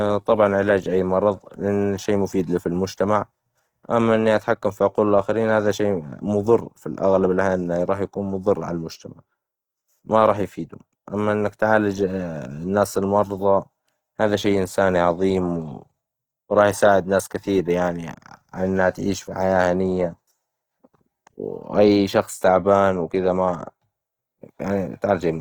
طبعاً، علاج أي مرظ، إنه شي مفي ل- في المجتمع، أما اني أتحكم في عقول الآخرين، هذا شي مظر في الأغلب، إللي هن بيكون مظر عالمجتمع، ما راح يفيد، أما انك تعالج الناس المرظى، هذا شي إنساني عظيم وراح يساعد ناس كثير، يعني إنها تعيش في حياة هنية، وأي شخص تعبان وكدا ما- تعالجه من